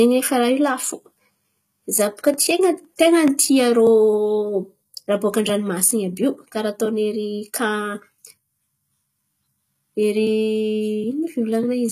zen̈y nefa raha io lafo, za baka tia ten̈a ny tia irô raha boaka andranomasin̈y àby io karà ataon'iry ka- iry ino ma fivolan̈ana